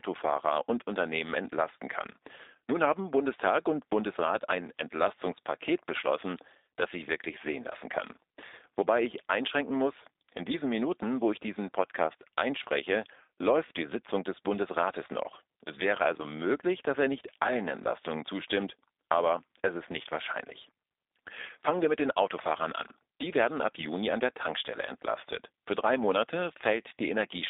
Autofahrer und Unternehmen entlasten kann. Nun haben Bundestag und Bundesrat ein Entlastungspaket beschlossen, das sich wirklich sehen lassen kann. Wobei ich einschränken muss, in diesen Minuten, wo ich diesen Podcast einspreche, läuft die Sitzung des Bundesrates noch. Es wäre also möglich, dass er nicht allen Entlastungen zustimmt, aber es ist nicht wahrscheinlich. Fangen wir mit den Autofahrern an. Die werden ab Juni an der Tankstelle entlastet. Für drei Monate fällt die Energiesteuer